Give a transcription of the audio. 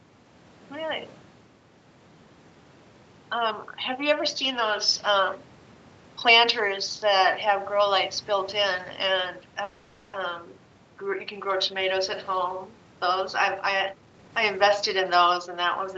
Really? Um, have you ever seen those um planters that have grow lights built in and um gr- you can grow tomatoes at home? Those I I I invested in those and that was